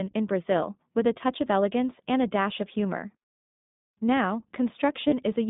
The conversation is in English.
in Brazil, with a touch of elegance and a dash of humor. Now, construction is a